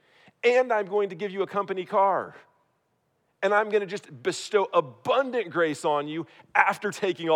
And I'm going to give you a company car. And I'm going to just bestow abundant grace on you after taking